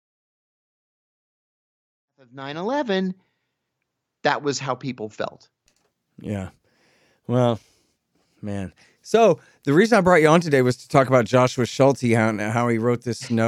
do. I'm just saying in the immediate aftermath of 9 11, that was how people felt. Yeah. Well, Man. So the reason I brought you on today was to talk about Joshua Schulte and how he wrote this